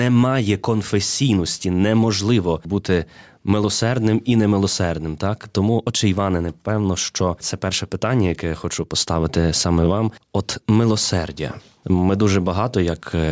має конфесійності, неможливо бути милосердним і немилосердним. Так тому, отче Іване, напевно, що це перше питання, яке я хочу поставити саме вам: от милосердя. Ми дуже багато, як е,